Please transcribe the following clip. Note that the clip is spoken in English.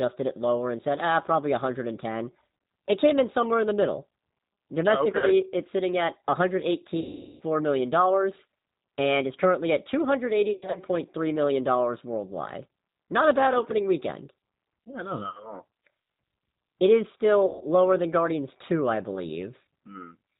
adjusted it lower and said, ah, probably 110. It came in somewhere in the middle. Domestically, okay. it's sitting at $118.4 million and is currently at $289.3 million worldwide. Not a bad okay. opening weekend. Yeah, no, not all. It is still lower than Guardians 2, I believe. Mm.